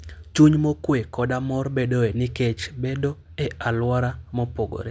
Chuny mokuwe koda mor bedoe nikech bedo e alwora mopogore.